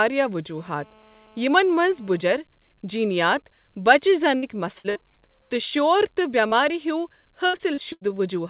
وارِیاہ وجوُحات یِمَن منٛز بُجَر، جینیات، بچہِ زیٚنٕکۍ مسلہٕ تہٕ شور تہٕ بٮ۪مٲرِ ہیوِ حٲصِل شُدٕ وجوٗہات